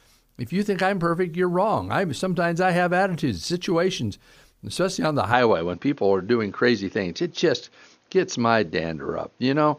if you think I'm perfect, you're wrong. I sometimes I have attitudes, situations, especially on the highway when people are doing crazy things. It just gets my dander up, you know,